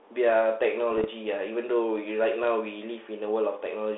their technology ya even though we right now we live in the world of technology